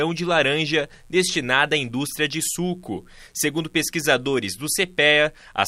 de laranja destinada à indústria de suco. Segundo pesquisadores do CPEA, as